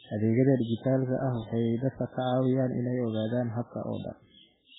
Adeegyada dijitaalka ah waxay dadka ka caawiyaan inay ogaadaan habka oo dhan.